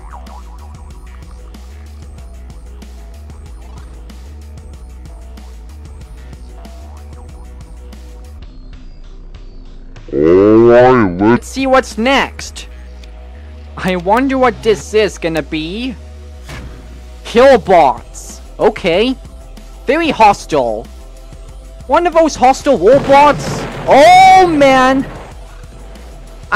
Alright, let's see what's next! I wonder what this is gonna be. Killbots. Okay. Very hostile. One of those hostile warbots. Oh, man.